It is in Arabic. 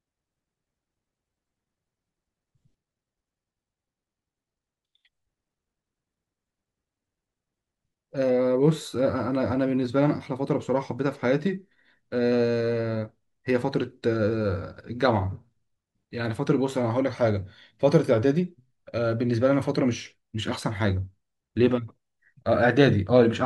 آه بص آه، انا انا بالنسبه لي انا احلى فتره بصراحه حبيتها في حياتي آه هي فتره آه الجامعه يعني فتره بص انا هقول لك حاجه فتره الاعدادي آه بالنسبه لي انا فتره مش مش احسن حاجه ليه بقى آه اعدادي اه مش